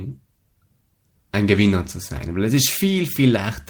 ein Gewinner zu sein. Weil es ist viel, viel leichter,